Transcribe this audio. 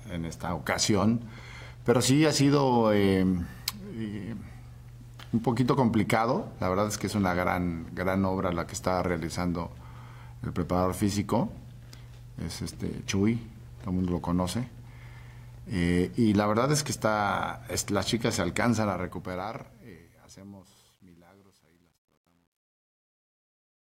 en esta ocasión, pero sí ha sido eh, eh, un poquito complicado, la verdad es que es una gran, gran obra la que está realizando el preparador físico, es este Chuy, todo el mundo lo conoce, eh, y la verdad es que está, las chicas se alcanzan a recuperar, eh, hacemos milagros ahí, las tratamos